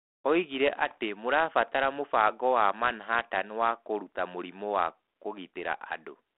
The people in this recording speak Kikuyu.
Oigire atĩ nĩ tũrabatara mũbango wa Manhattan wa kũruta mũrimũ wa kũgitĩra andũ.